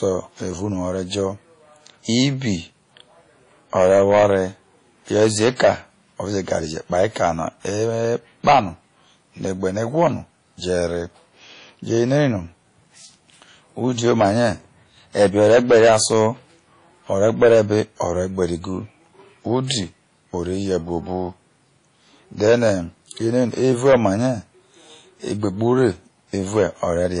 to̱ eghogho yo rejo ibi o̱ re̱ wo̱ reye reyo̱ ezi eka o re je kare jekpa eka no̱ ekpa nu gbe eno e who no jere uje no ere no udi omarie e̱be̱ o̱re gbere evao aso o̱ re gbere ebe, o̱ re̱ gbe̱re̱ igu udi o re ye̱ buobu then eh omane ekpe gbe ure evue o̱ re̱